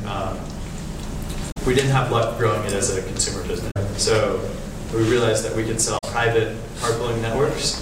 Um, we didn't have luck growing it as a consumer business. So we realized that we could sell private carpooling networks